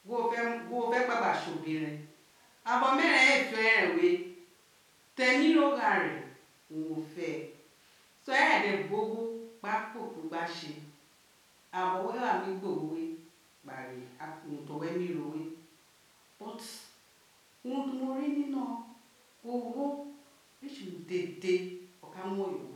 gin no fe gba gba sé obiren ira bọ oma eren éè fe eren wé ti emi ro gha rẹn owun o fe so eren bo gho gba kpokpo gba se ira bo wé éè wa némi gba ogho ro gba ra urun ti o wi emi rowe urun ti mo ri ni ino ogho éè sé urun dedé ti o ka mu oyo gbe